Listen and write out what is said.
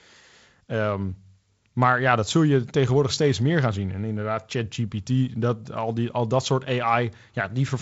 Ehm, maar ja, dat zul je tegenwoordig steeds meer gaan zien. En inderdaad, ChatGPT, dat, al, die, al dat soort AI, ja, die